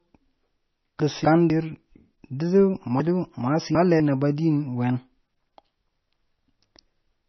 kandi sir didi mwa ledu mwa sir naba daye we